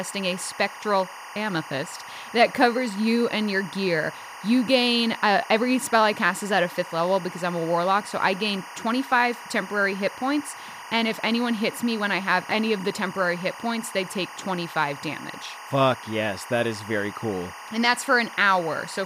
a spectral amethyst that covers you and your gear. You gain uh, every spell I cast is at a fifth level because I'm a warlock, so I gain 25 temporary hit points. And if anyone hits me when I have any of the temporary hit points, they take 25 damage. Fuck yes, that is very cool. And that's for an hour. So